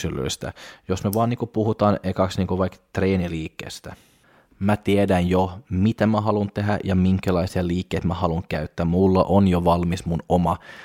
yksilöllistä. Jos me vaan niinku puhutaan ekaksi niinku vaikka treeniliikkeestä, mä tiedän jo, mitä mä haluan tehdä ja minkälaisia liikkeitä mä haluan käyttää. Mulla on jo valmis mun oma